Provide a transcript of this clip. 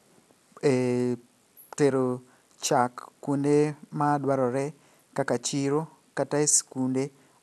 e tero chak kuonde madwarore kaka chiro kata e skunde